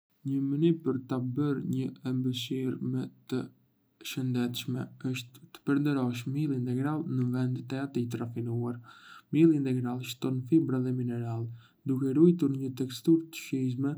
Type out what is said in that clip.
Një mënyrë për ta bërë një ëmbëlsirë më të shëndetshme është të përdorësh miell integral në vend të atij të rafinuar. Mielli integral shton fibra dhe minerale, duke ruajtur një teksturë të shijshme